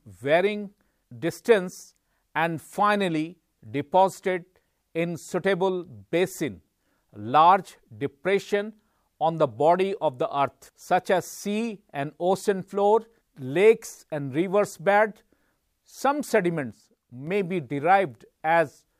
varying distance and finally deposited in suitable basin, large depression on the body of the earth such as sea and ocean floor, lakes and rivers bed. Some sediments may be derived as